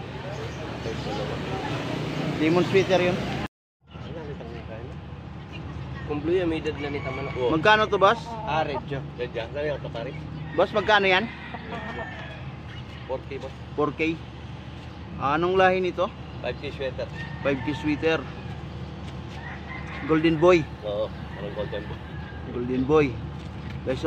Lemon sweeter yun. Kung blue yung may na ni Taman ako. Magkano to, boss? Ah, red jo. Red jo. Lalo yung kakari. Boss, magkano yan? 4K, boss. 4K? Ah, anong lahi nito? 5K sweater. 5K sweater. Golden boy. Oo, parang golden boy. Golden boy. Guys,